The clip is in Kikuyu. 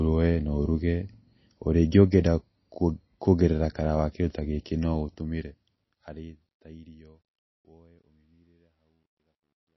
woe na ũruge ona rĩngĩ ũngĩenda kwongerera color wakĩo no ũtũmĩre harĩ ta irio, woe ũmimirĩre hau